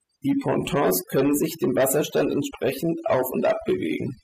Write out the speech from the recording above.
Die Pontons können sich dem Wasserstand entsprechend auf und ab bewegen.